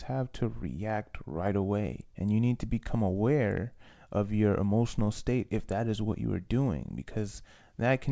have to react right away, and you need to become aware of your emotional state if that is what you are doing because that can